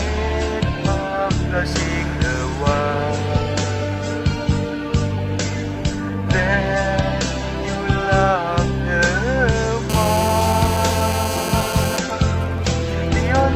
of losing.